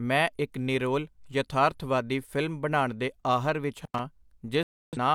ਮੈਂ ਇਕ ਨਿਰੋਲ ਯਥਾਰਥਵਾਦੀ ਫਿਲਮ ਬਨਾਣ ਦੇ ਆਹਰ ਵਿਚ ਹਾਂ, ਜਿਸ ਨਾਂ